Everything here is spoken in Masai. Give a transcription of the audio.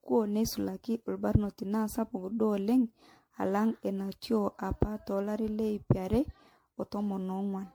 neisulaki irbanot naa sapuk duo oleng alang enatiu apa tolari leip are otomon onguan.